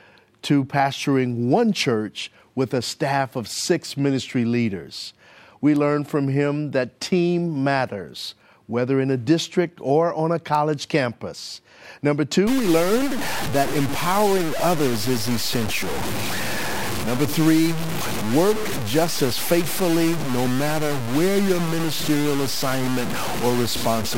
to pastoring one church with a staff of six ministry leaders. We learned from him that team matters, whether in a district or on a college campus. Number two, we learned that empowering others is essential. Number three, work just as faithfully no matter where your ministerial assignment or